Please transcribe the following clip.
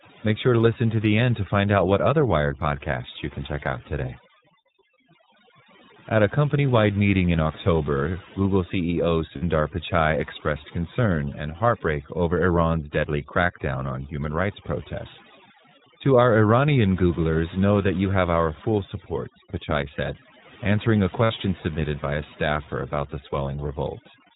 Make sure to listen to the end to find out what other Wired podcasts you can check out today. At a company wide meeting in October, Google CEO Sundar Pichai expressed concern and heartbreak over Iran's deadly crackdown on human rights protests. To our Iranian Googlers, know that you have our full support, Pichai said, answering a question submitted by a staffer about the swelling revolt.